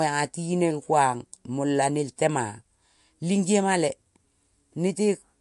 Mo-a tinel kuang molane el tema, ling giemale. Nete